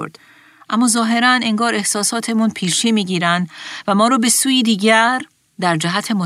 اما ظاهرا انگار احساساتمون پیشی میگیرن و ما رو به سوی دیگر در جهت